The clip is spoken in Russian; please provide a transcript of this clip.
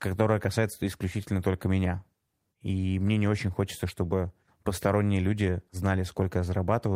которое касается исключительно только меня. И мне не очень хочется, чтобы посторонние люди знали, сколько я зарабатываю,